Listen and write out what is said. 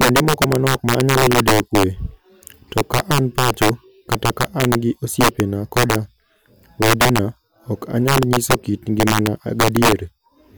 kuonde moko manok ma anyalo yude kuwe, to ka an pacho, kata ka an gi osiepena koda wedena, ok anyal nyiso kit ngimana gadier. "